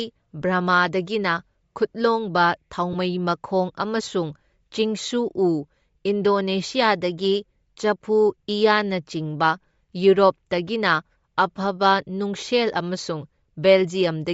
ꯕꯔꯃꯥꯗꯒꯤꯅ ꯈꯨꯠꯂꯣꯡꯕ ꯊꯥꯎꯃꯩ ꯃꯈꯣꯡ ꯑꯃꯁꯨꯡ ꯆꯤꯡꯁꯨ ꯎ, ꯏꯟꯗꯣꯅꯦꯁꯤꯌꯥꯗꯒꯤ ꯆꯐꯨ ꯏꯋꯥꯟꯅꯆꯤꯡꯕ, ꯌꯨꯔꯣꯞꯇꯒꯤꯅ ꯑꯐꯕ ꯅꯨꯡꯁꯦꯜ ꯑꯃꯁꯨꯡ ꯕꯦꯜꯖꯤꯌꯝꯗꯒꯤ